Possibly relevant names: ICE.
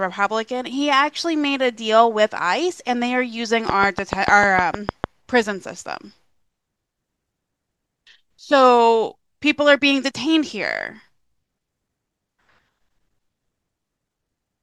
Republican. He actually made a deal with ICE, and they are using our deta- our um, prison system. So people are being detained here.